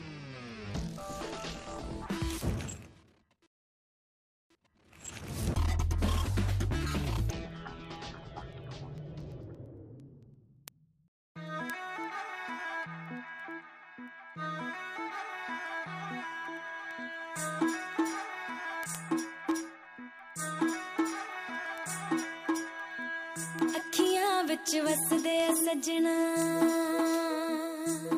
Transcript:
ਵਿੱਚ ਵਸਦੇ ਆ ਸਜਣਾ